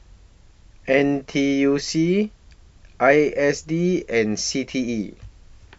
N T U C I S D and C T E